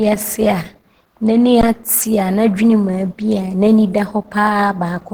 wiase a, n’ani ate a n’adwenem abie a n’ani da hɔ pa ara baako